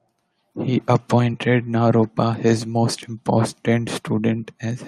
He appointed Naropa, his most important student, as